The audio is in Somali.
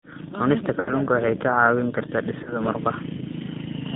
Cunista kalluunka waxay kaa caawin kartaa dhisidda murqaha.